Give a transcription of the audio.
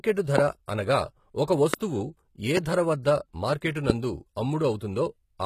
market ధర అనగా ఒక వస్తువు ఏ ధర వద్ద మార్కెటు నందు అమ్ముడు అవుతుందో